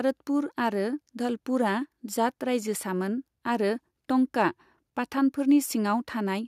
भारतपुर आरो धलपुरआ जाट राइजोसामोन आरो टंकआ पाठानफोरनि सिङाव थानाय